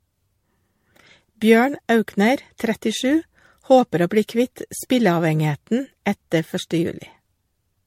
Bjørn Aukner (37) håper å bli kvitt spilleavhengigheten etter 1. juli.